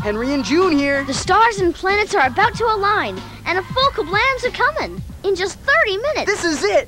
Henry and June here. The stars and planets are about to align, and a full Kablams are coming in just 30 minutes. This is it!